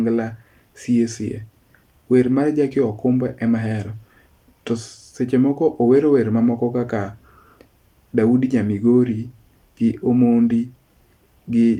ohangla sie sie. Wer mar Jaki Okumba e ma ahero. To seche moko owero wer ma moko kaka Daudi ja Migori gi Omondi gi